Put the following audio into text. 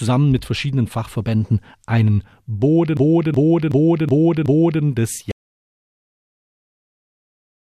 zusammen mit verschiedenen Fachverbänden einen Boden des Ackerboden,